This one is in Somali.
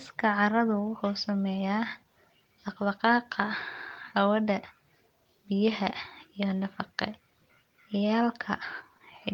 carradu wuxuu saameeyaa dhaqdhaqaaqa hawada, biyaha, iyo nafaqeeyayaalka